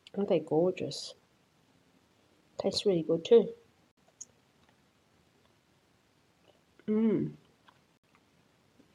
Aren't they gorgeous? Tastes really good too. Mmm.